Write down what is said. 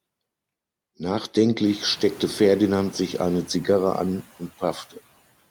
Nachdenklich steckte Ferdinand sich eine Zigarre an und paffte.